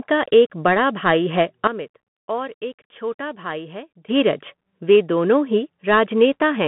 उनका एक बड़ा भाई है अमित और एक छोटा भाई है धीरज, वे दोनों ही राजनेता हैं।